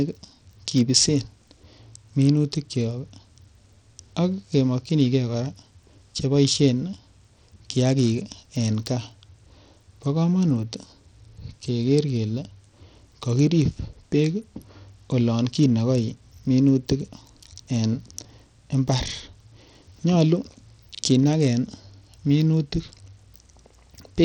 kibisen minutik ak kemokyinge kora Che boisien kiagik en gaa bo komonut keger kele kakirib bek olon kibisen minutik en mbar nyolu kinagen minutik